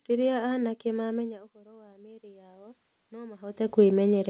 rĩrĩa anake mamenya ũhoro wa mĩĩrĩ yao, no mahote kwĩmenyerera.